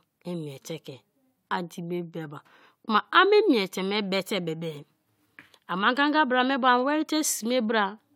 imiete ke adi be be ba; kuma a me imiete be te be be, ama ganga bra me bo ani werite sme bra